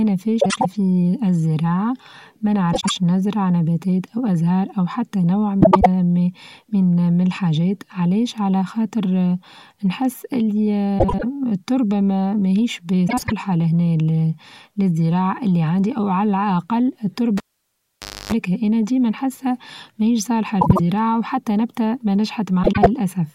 أنا فاشلة في الزراعة ما نعرفش نزرع نباتات أو أزهار أو حتى نوع من-من الحاجات علاش على خاطر آآ نحس اللي آآ التربة ما ماهيش بصالحة لهنا للزراعة اللي عندي أو على الأقل التربة نملكها هنا دي ما نحسها ما هيش صالحة للزراعة وحتى نبتة ما نجحت معايا للأسف.